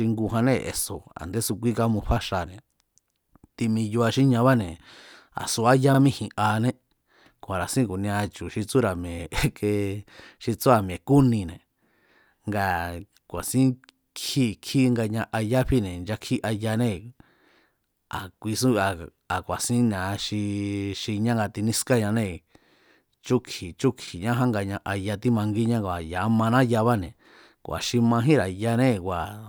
xi ngujannée̱ eso̱ a̱ndésu kúí kámufá xane̱ timiyua xíñabáne̱ a̱ subá ya míji̱n-aané ku̱a̱ra̱sín ku̱nia chu̱ xi tsúra̱ mi̱e̱ ike tsúa̱ mi̱e̱ kúnine̱ ngaa̱ ku̱a̱sín kjíi̱ kjíján ngaña'a yá fíne̱ nchakjí'a yanée̱ a̱ kuisú a̱ ku̱a̱sín ni̱a xi xi ña nga tinískáñanée̱, te̱ chúkji̱i̱ chúkji̱ñáján, ngaña'a ya tímangíñá ngua̱ ya̱a mana yabáne̱ kua̱ xi majínra̱ yanée̱ ngua̱